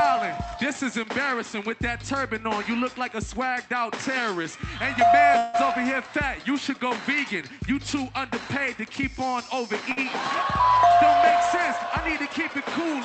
styling. This is embarrassing with that turban on. You look like a swagged out terrorist. And your man's over here fat. You should go vegan. You too underpaid to keep on overeating. Don't make sense. I need to keep it cool.